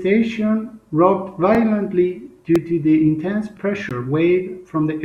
station rocked violently due to the intense pressure wave from the